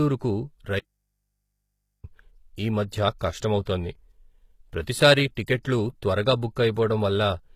బెంగుళూరుకు రైలు ఈ మధ్య కష్టమౌతోంది. ప్రతిసారీ టిక్కెట్లు త్వరగా బుక్ అయిపోవడం వల్ల